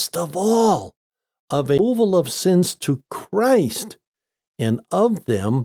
of all, of a removal of sins to Christ and of them